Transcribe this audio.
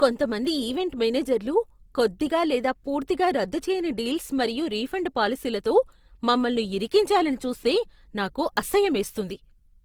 కొంతమంది ఈవెంట్ మేనేజర్లు కొద్దిగా లేదా పూర్తిగా రద్దు చేయని డీల్స్ మరియు రిఫండ్ పాలసీలతో మమ్మల్ని ఇరికించాలని చూస్తే నాకు అసహ్యమేస్తుంది.